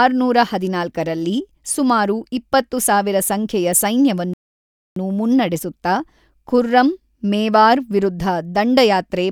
ಆರುನೂರ ಹದಿನಾಲ್ಕರಲ್ಲಿ, ಸುಮಾರು ಇಪ್ಪತ್ತು ಸಾವಿರ ಸಂಖ್ಯೆಯ ಸೈನ್ಯವನ್ನು ಮುನ್ನಡೆಸುತ್ತ, ಖುರ್ರಮ್, ಮೇವಾರ್ ವಿರುದ್ಧ ದಂಡಯಾತ್ರೆ